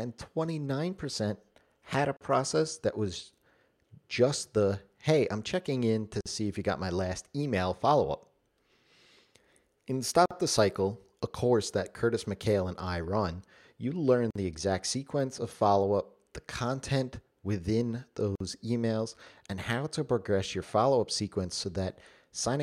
And 29% had a process that was just the hey, I'm checking in to see if you got my last email follow up. In Stop the Cycle, a course that Curtis McHale and I run, you learn the exact sequence of follow up, the content within those emails, and how to progress your follow up sequence so that signing